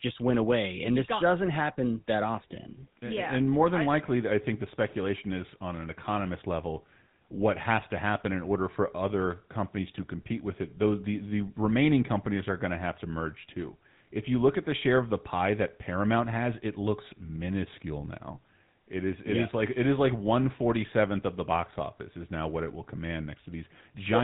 just went away. And this gone. doesn't happen that often. Yeah. And more than likely, I think the speculation is on an economist level what has to happen in order for other companies to compete with it. Those the, the remaining companies are going to have to merge too. If you look at the share of the pie that Paramount has, it looks minuscule now. It is it yeah. is like it is like one forty seventh of the box office is now what it will command next to these giant